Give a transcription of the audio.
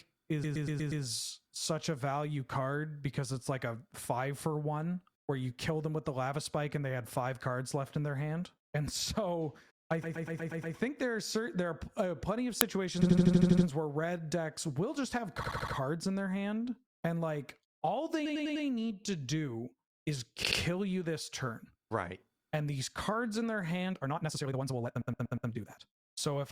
is such a value card because it's like a five for one where you kill them with the lava spike and they had five cards left in their hand and so I think there are cert- there are uh, plenty of situations where red decks will just have cards in their hand and like all they need to do is kill you this turn. Right. And these cards in their hand are not necessarily the ones that will let them do that. So if